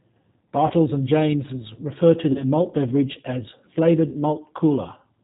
Bartles and Jaymes refers to malt beverage as a "flavored malt cooler".